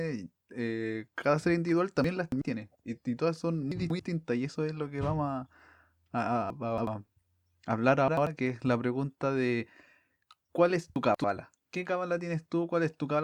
eh, cada ser individual también las tiene, y, todas son muy distintas, y eso es lo que vamos a, hablar ahora, que es la pregunta de ¿cuál es tu cábala? ¿Qué cábala tienes tú? ¿Cuál es tu cábala